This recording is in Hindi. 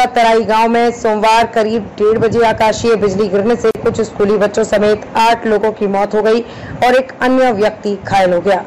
तराई गांव में सोमवार करीब डेढ़ बजे आकाशीय बिजली गिरने से कुछ स्कूली बच्चों समेत आठ लोगों की मौत हो गई और एक अन्य व्यक्ति घायल हो गया